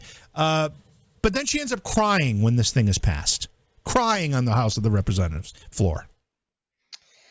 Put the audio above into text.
Uh, but then she ends up crying when this thing is passed, crying on the House of the Representatives floor.